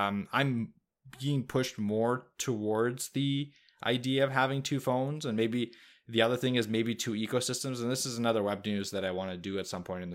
um, I'm being pushed more towards the idea of having two phones and maybe the other thing is maybe two ecosystems, and this is another web news that I want to do at some point in the